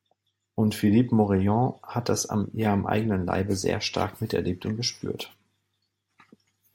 Und Philippe Morillon hat das ja am eigenen Leibe sehr stark miterlebt und gespürt.